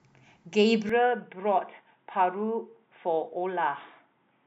Gabriel brought paru for Olar